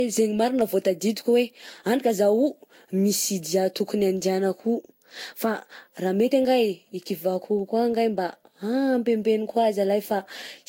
zegny marina vao tadidiko hoe hany ka zaho o misy dia tokony andihanako o fa raha mety angahy, i kivàko o koa ngahy mba apembeno koa zalahy